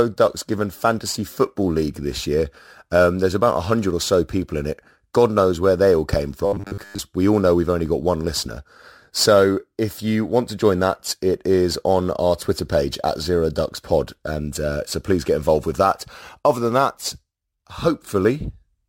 Ducks Given Fantasy Football League this year. Um, there's about 100 or so people in it God knows where they all came from because we all know we've only got one listener. So if you want to join that, it is on our Twitter page at Zero Ducks Pod. And uh, so please get involved with that. Other than that, hopefully